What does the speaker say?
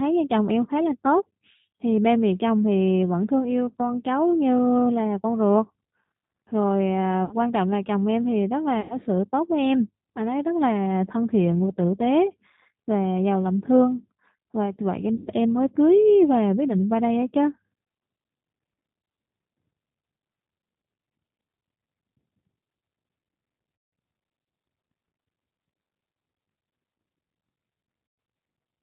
thấy vợ chồng em khá là tốt thì ba mẹ chồng thì vẫn thương yêu con cháu như là con ruột rồi à, quan trọng là chồng em thì rất là xử tốt với em anh ấy rất là thân thiện và tử tế và giàu lòng thương và vậy cho em mới cưới và quyết định qua đây ấy chứ